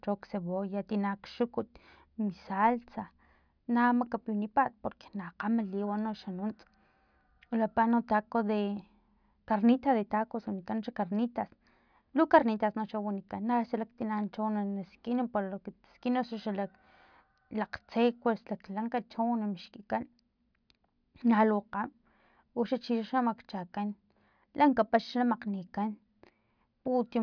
cho cebolla tina xukut mi salsa na makapinipat porque na kgama liwan noxa nunts wilapa no taco de carnita de tacos wanikan xa carnitas lu carnitas xa wanikan na xalaktina cho naskin para naskin xalak lakgtse kuesa lanka chau na mixkikan na lo kgam uxa chixa makchakan lan ka paxn xa makgnikan putim